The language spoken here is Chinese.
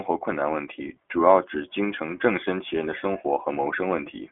活困难问题，主要指京城正身旗人的生活和谋生问题